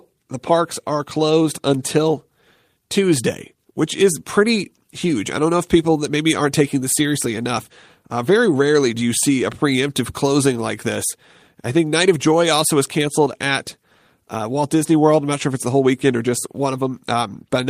the parks are closed until Tuesday, which is pretty huge. I don't know if people that maybe aren't taking this seriously enough. Uh, very rarely do you see a preemptive closing like this. I think Night of Joy also was canceled at uh, Walt Disney World. I'm not sure if it's the whole weekend or just one of them, um, but I know